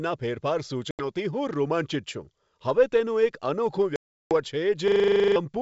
ફેરફાર સૂચનોથી હું રોમાંચિત છું. હવે તેનું એક અનોખું છે, જે સંપૂર્ણ